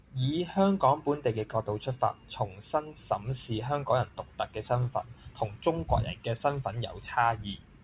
以香港本地嘅角度出發，重新審視香港人獨特嘅身份，同中國人嘅身份有差異